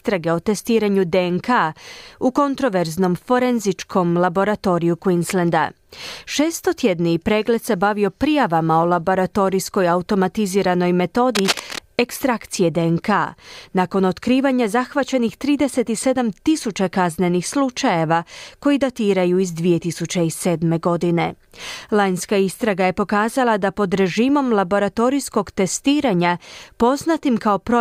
istrage o testiranju DNK u kontroverznom forenzičkom laboratoriju Queenslanda. Šestotjedni pregled se bavio prijavama o laboratorijskoj automatiziranoj metodi ekstrakcije DNK. Nakon otkrivanja zahvaćenih 37 tisuća kaznenih slučajeva koji datiraju iz 2007. godine. Lanjska istraga je pokazala da pod režimom laboratorijskog testiranja, poznatim kao